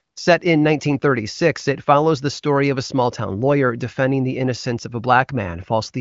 Set in 1936, it follows the story of a small town lawyer defending the innocence of a black man falsely